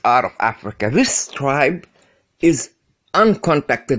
out of Africa. This tribe is uncontacted